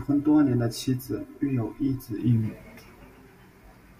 婚多年的前妻育有一子一女。